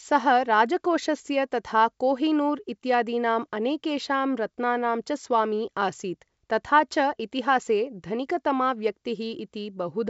सः राजकोषस्य, तथा कोहिनूर् इत्यादीनां अनेकेषां रत्नानां च स्वामी आसीत्, तथा च इतिहासे धनिकतमा व्यक्तिः इति बहुधा